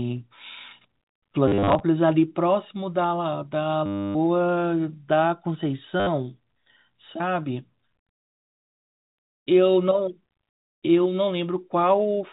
Florianópolis, ali próximo da, la- da Lagoa da Conceição, sabe? Eu não, eu não lembro qual